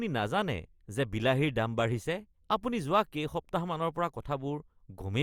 নাজানে যে বিলাহীৰ দাম বাঢ়িছে? আপুনি যোৱা কেইসপ্তাহমানৰ পৰা কথাবোৰ গমেই